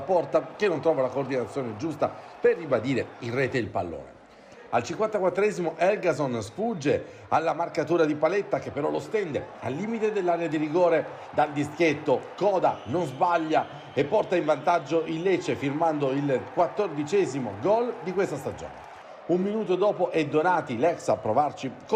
porta che non trova la coordinazione giusta per ribadire in rete il pallone. Al 54esimo Elgason sfugge alla marcatura di Paletta che però lo stende al limite dell'area di rigore dal dischetto. Coda non sbaglia e porta in vantaggio il Lecce firmando il 14esimo gol di questa stagione. Un minuto dopo è Donati l'ex a provarci con